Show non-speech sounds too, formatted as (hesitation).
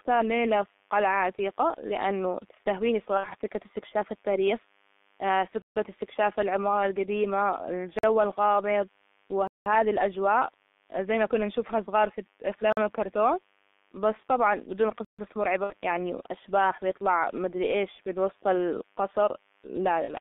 أختار ليلة في قلعة عتيقة، لأنه تستهويني، صراحة، فكرة استكشاف التاريخ، (hesitation) فكرة استكشاف العمارة القديمة، الجو الغامض، وهذه الأجواء زي ما كنا نشوفها صغار في أفلام الكرتون، بس طبعا بدون قصص مرعبة يعني وأشباح بيطلع مدري إيش بالوسط القصر، لا- لا لأ